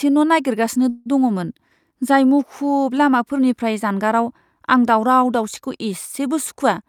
न' नागिरगासिनो दङमोन, जाय मुखुब लामाफोरनिफ्राय जानगाराव आं दावराव दावसिखौ एसेबो सुखुआ